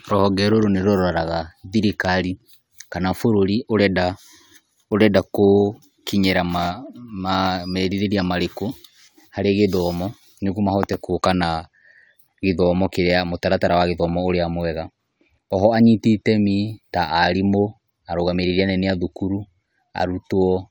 Rũhonge rũrũ nĩrũroraga thirikari kana bũrũri ũrenda kũkinyĩra merirĩria marĩkũ harĩ gĩthomo, nĩgũo mahote guka na gĩthomo kĩrĩa, mũtaratara wa gĩthomo ũrĩa mwega. Oho anyiti itemi ta arimũ, arũgamĩrĩri anene athukuru, arũtwo,